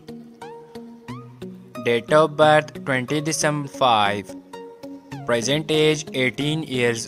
Date of birth 20 December 2005. Present age 18 years